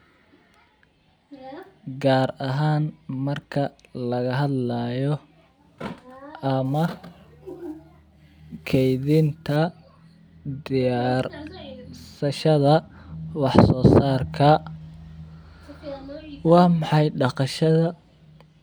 gar ahan marka laga hadlayo ama kedinta diyarsashadha wax sosarka, waa maxay wax sosarka